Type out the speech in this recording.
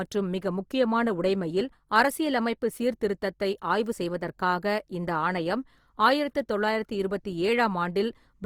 மற்றும் மிக முக்கியமான உடைமையில் அரசியலமைப்பு சீர்திருத்தத்தை ஆய்வு செய்வதற்காக இந்த ஆணையம் ஆயிரத்து தொள்ளாயிரத்து இருபத்தி ஏழாம் ஆண்டில்